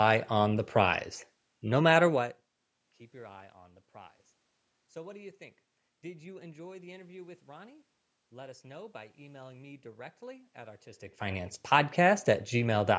eye on the prize. No matter what, keep your eye on the prize. So, what do you think? Did you enjoy the interview with Ronnie? Let us know by emailing me directly at artisticfinancepodcast at gmail.com.